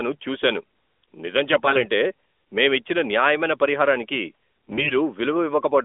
చూసాను, నిజం చెప్పాలంటే, మేం ఇచ్చిన న్యాయమైన పరిహారానికి మీరు విలువ ఇవ్వకపోవటం